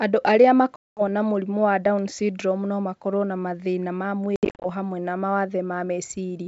Andũ arĩa makoragũo na mũrimũ wa down syndrome no makorũo na mathĩĩna ma mwĩrĩ o hamwe na mawathe ma meciria.